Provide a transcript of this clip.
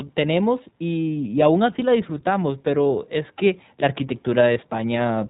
tenemos y, y aún así la disfrutamos. Pero es que la arquitectura de España,